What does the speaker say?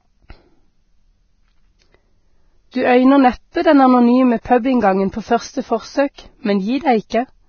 Du øyner neppe den anonyme pubinngangen på første forsøk, men gi deg ikke.